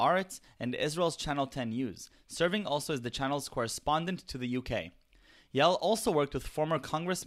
Haaretz and Israel's Channel 10 News, serving also as the channel's correspondent to the UK. Yael also worked with former Congressman